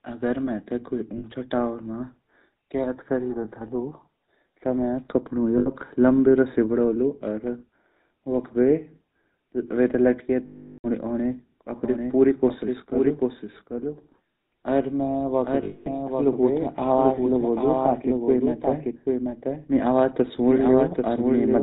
अगर मेते क्वे ऊंचा टावर मा कैद करि ते धलु ता मैं कपड़ो योक लम्बी रस्सी बडोलू अर वख बे वेते लटके मूडी औंडे अपरी पूरी कोशिश करलु अर मैं वख ल्वॉकु ते आवाज लगोलू ताकि क्वे मे आवाज ते सुण ल्यौ अर मेरी